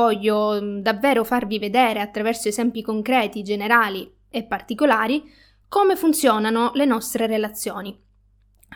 voglio mm, davvero farvi vedere attraverso esempi concreti, generali e particolari come funzionano le nostre relazioni,